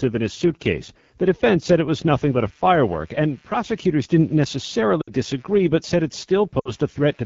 in his suitcase. The defense said it was nothing but a firework, and prosecutors didn't necessarily disagree, but said it still posed a threat to